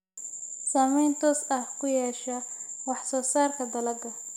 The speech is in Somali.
Saamayn toos ah ku yeesha wax soo saarka dalagga.